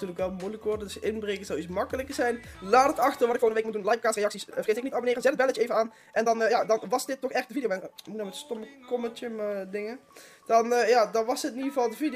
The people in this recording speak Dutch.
natuurlijk wel moeilijk worden. Dus inbreken zou iets makkelijker zijn. Laat het achter wat ik volgende week moet doen. Like, kaas, reacties. Eh, vergeet zeker niet te abonneren. Zet het belletje even aan. En dan, eh, ja, dan was dit toch echt de video. Man. Eh, moet nou met stomme kommetje dingen. Dan, ja, dan was dit in ieder geval de